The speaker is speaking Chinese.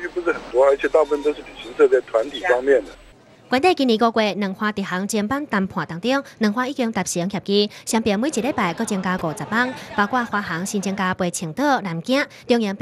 去不是很多，而且大部分都是旅行社在团体方面的。根据今年个月，两方直航尖班谈判当中，两方已经达成协议，想变每一礼拜搁增加五十班，包括华航新增加飞青岛、南京、中央